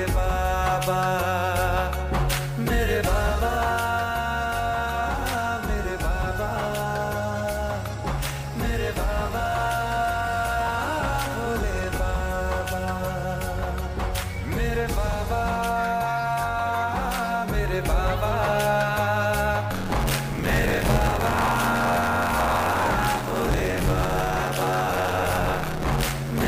Bye.